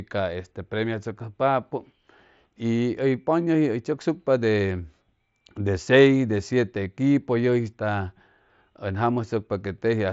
ca este premialtsocjapap y uy pay guyi by tsuescupa de seis de siete equipo jusita oy jamotsucpa que leyi